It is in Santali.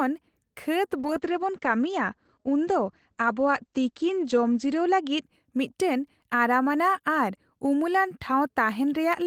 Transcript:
ᱠᱷᱮᱛᱼᱵᱟᱹᱫ ᱨᱮᱵᱚᱱ ᱠᱟᱹᱢᱤᱭᱟ ᱩᱱᱫᱚ ᱟᱵᱚᱣᱟᱜ ᱛᱤᱠᱤᱱ ᱡᱚᱢ ᱡᱤᱨᱟᱹᱣ ᱞᱟᱹᱜᱤᱫ ᱢᱤᱫᱴᱟᱝ ᱟᱨᱟᱢᱟᱱᱟᱜ ᱟᱨ ᱩᱢᱩᱞᱟᱱ ᱴᱷᱟᱣ ᱛᱟᱦᱮᱱ ᱨᱮᱭᱟᱜ